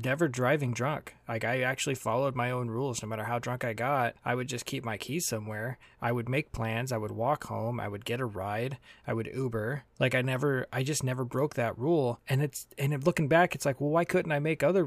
never driving drunk. Like I actually followed my own rules. No matter how drunk I got, I would just keep my keys somewhere. I would make plans. I would walk home. I would get a ride. I would Uber. Like I never, I just never broke that rule. And it's, and looking back, it's like, well, why couldn't I make other